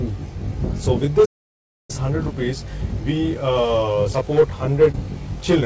So with this 100 rupees, we uh, support 100 children